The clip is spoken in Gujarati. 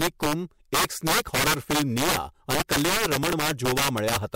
ઇનિક્કુમ, એક સ્નેક હોરર ફિલ્મ નિયા અને કલ્યાણરમણમાં જોવા મળ્યા હતા.